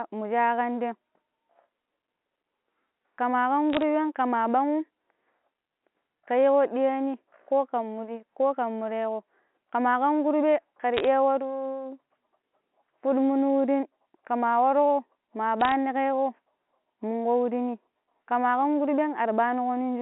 musha kan term ke ma kan kurɓen ke ma ɓangum ke yiiƙo diyaani ko ken muri ko kan mureƙo kema kan kurbe kera iya waru pidi munu wurin kema warƙo ma ɓaani keeko munko wurin ni ke ma kan kurɓem ar ɓaani ko nong shi